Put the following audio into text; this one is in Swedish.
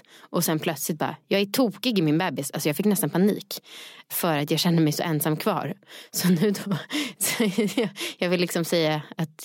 och sen plötsligt bara, jag är tokig i min bebis. Alltså jag fick nästan panik för att jag känner mig så ensam kvar. Så nu då, så jag, jag vill liksom säga att